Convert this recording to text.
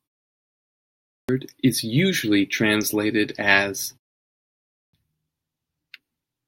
word is usually translated as